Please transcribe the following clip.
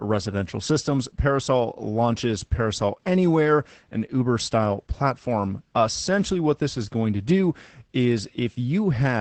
Residential Systems. Parasol launches Parasol Anywhere, an Uber style platform. Essentially, what this is going to do is if you have